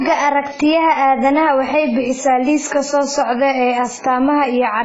Aragtiyaha Aadanahawaxay bixisaa liiska soo socda ee astamaha iyo